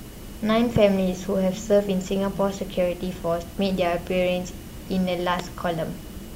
nine families who have served in Singapore's security forces made their appearance in the last column